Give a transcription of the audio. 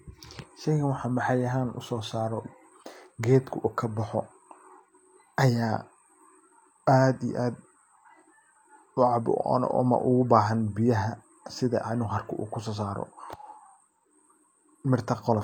Sheygan waxa maxalli ahan usosaro, qedku u kaboxo, aya aad iyo aad ucabo ona ubahan biyaxa, sidhaan uarko ukososaro, mirta qolofta.